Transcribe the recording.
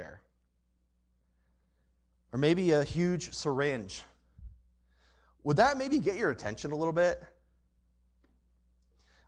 chair. Or maybe a huge syringe. Would that maybe get your attention a little bit?